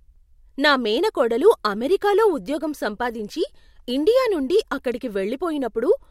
నా మేనకోడలు అమెరికాలో ఉద్యోగం సంపాదించి, ఇండియా నుండి అక్కడికి వెళ్ళిపోయినప్పుడు